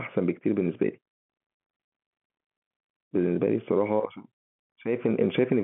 احسن بكتير بالنسبه لي بالنسبه لي الصراحه عشان شايف ان إن شايف ان